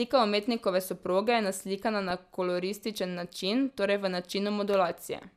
Slika umetnikove soproge je naslikana na kolorističen način, torej v načinu modulacije.